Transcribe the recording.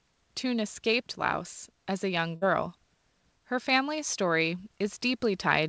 Toon escaped Laos as a young girl. Her family's story is deeply tied